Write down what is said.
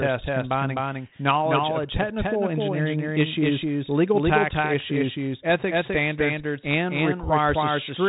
test combining knowledge of technical engineering issues, legal tax issues, ethics standards, and requires a